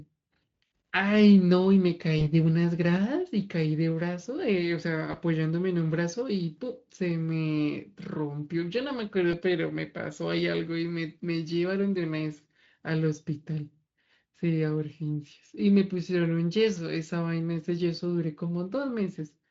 Ay, no, y me caí de unas gradas y caí de brazo, eh, o sea, apoyándome en un brazo y ¡pum! se me rompió. Yo no me acuerdo, pero me pasó ahí algo y me, me llevaron de una vez al hospital, sí, a urgencias. Y me pusieron un yeso, esa vaina, ese yeso duré como dos meses